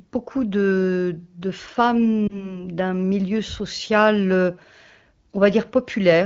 beaucoup de femmes d'un milieu social, euh, on va dire populaire,